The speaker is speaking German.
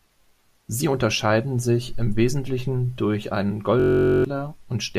Sie unterscheiden sich im Wesentlichen durch einen goldenen Adler und